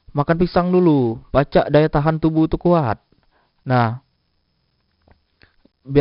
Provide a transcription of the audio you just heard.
makan pisang dulu pacak daya tahan tubuh itu kuat nah